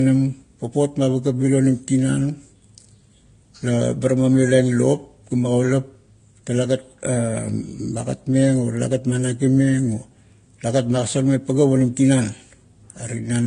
pianam. Papot ma pagap mirie onim tinan, la bar mamiolaing lop ga magaulup